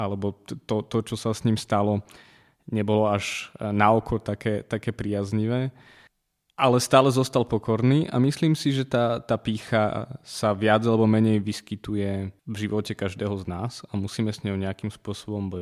alebo to, to čo sa s ním stalo, nebolo až e, na oko také, také priaznivé. Ale stále zostal pokorný a myslím si, že tá, tá pícha sa viac alebo menej vyskytuje v živote každého z nás a musíme s ňou nejakým spôsobom